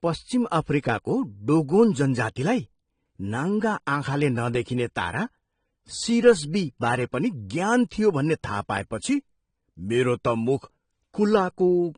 पश्चिम अफ्रिकाको डोगोन जनजातिलाई नाङ्गा आँखाले नदेखिने तारा, सिरस बीबारे पनि ज्ञान थियो भन्ने थाहा पाएपछि मेरो त मुख खुलाको